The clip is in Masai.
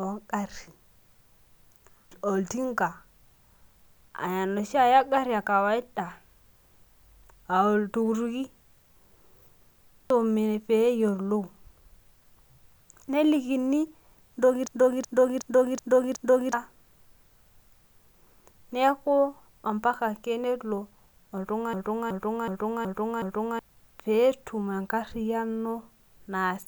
ongarrin oltinka aa enoshiake garri e kawaida aa oltukutuki nisumi peyiolou nelikini intokitin neeku ompaka ake nelo oltung'ani peetum enkarriyiano naasie